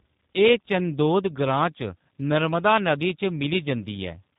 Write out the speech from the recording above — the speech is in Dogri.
एह्‌‌ चंदोद ग्रांऽ च नर्मदा नदी च मिली जंदी ऐ।